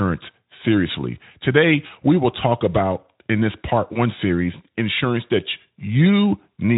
seriously. Today, we will talk about in this part one series insurance that you need